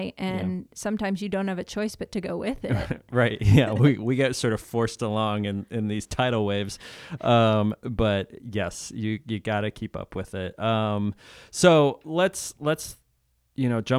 and yeah. sometimes you don't have a choice but to go with it. right. Yeah. we, we get sort of forced along in, in these tidal waves. Um, but yes, you, you got to keep up with it. Um, so let's, let's, you know jump